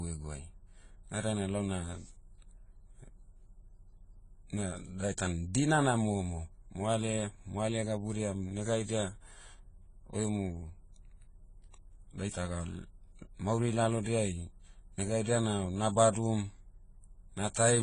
egu'ai. Na dainai launa, na, vaitan dina na momo, moale- moale gabudiam nega haidia, oi emu, daitaga, mauri lalodiai, nega haidia na na'badum, na'taim